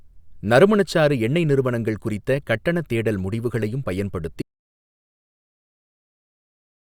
நறுமணச்சாறு எண்ணெய் நிறுவனங்கள் குறித்த கட்டணத் தேடல் முடிவுகளையும் பயன்படுத்தி